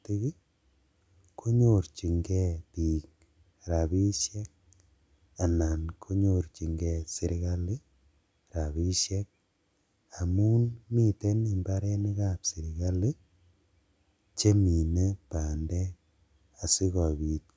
ii konyorjingee bik rabishek anan konyorjingee sirkali, amun miten imbarenikab sirkali chemine bandek asikobit